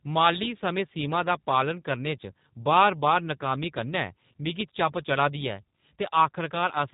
माली समें-सीमा दा पालन करने च बार-बार नाकामी कन्नै मिगी चप चढ़ा दी ऐ ते आखरकार असें